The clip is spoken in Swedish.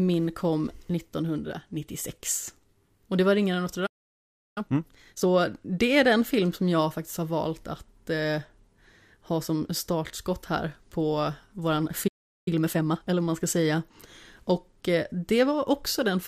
min kom 1996. Och det var Ringaren Notre Dame. Mm. Så det är den film som jag faktiskt har valt att eh, ha som startskott här på våran filmfemma, eller vad man ska säga. Och eh, det var också den